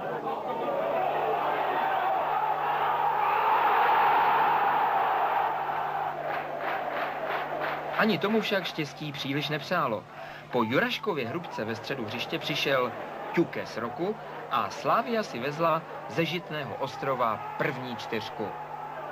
Ani tomu však štěstí příliš nepřálo. Po Juraškově hrubce ve středu hřiště přišel Ťuke z roku a Slávia si vezla ze Žitného ostrova první čtyřku.